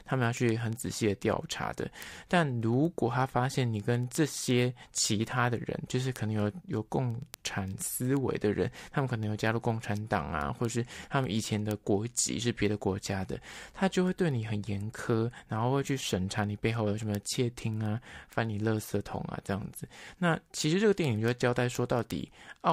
他们要去很仔细的调查的。但如果他发现你跟这些其他的人，就是可能有有共。产思维的人，他们可能有加入共产党啊，或者是他们以前的国籍是别的国家的，他就会对你很严苛，然后会去审查你背后有什么窃听啊，翻你垃圾桶啊这样子。那其实这个电影就会交代，说到底奥